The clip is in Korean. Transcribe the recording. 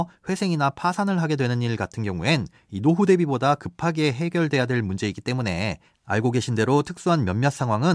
회생이나 파산을 하게 되는 일 같은 경우엔 이 노후 대비보다 급하게 해결돼야 될 문제이기 때문에 알고 계신 대로 특수한 몇몇 상황은